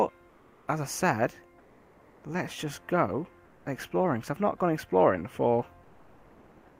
as I said, let's just go exploring. So I've not gone exploring for